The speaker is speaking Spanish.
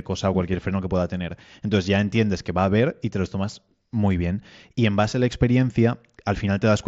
cosa o cualquier freno que pueda tener. Entonces ya entiendes que va a haber y te los tomas muy bien. Y en base a la experiencia al final te das